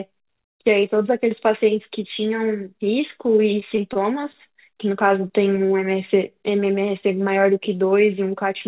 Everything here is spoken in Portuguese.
que aí todos aqueles pacientes que tinham risco e sintomas, que no caso tem um MRC, MMRC maior do que 2 e um CAT